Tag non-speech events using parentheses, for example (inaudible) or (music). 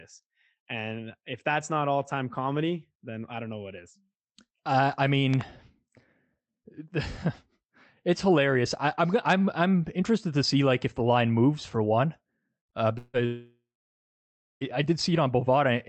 And if that's not all time comedy, then I don't know what is. Uh, I mean, (laughs) it's hilarious. I, am I'm, I'm I'm interested to see like if the line moves for one, uh, because I, I did see it on Bovada.